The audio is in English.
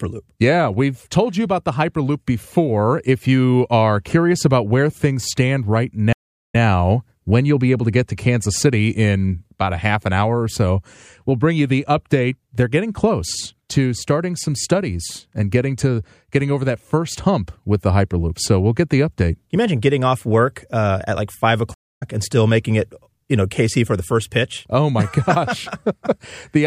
Yeah, we've told you about the Hyperloop before. If you are curious about where things stand right now, when you'll be able to get to Kansas City in about a half an hour or so, we'll bring you the update. They're getting close to starting some studies and getting to getting over that first hump with the Hyperloop. So we'll get the update. you imagine getting off work uh, at like five o'clock and still making it you know KC for the first pitch. Oh my gosh, the